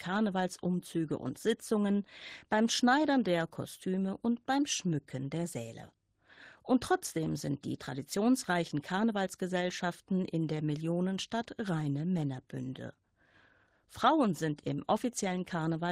Karnevalsumzüge und Sitzungen, beim Schneidern der Kostüme und beim Schmücken der Säle. Und trotzdem sind die traditionsreichen Karnevalsgesellschaften in der Millionenstadt reine Männerbünde. Frauen sind im offiziellen Karneval